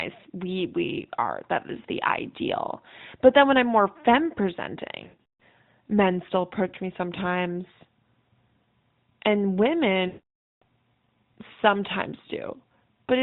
nice. We we are that is the ideal. But then when I'm more femme presenting, men still approach me sometimes. And women sometimes do but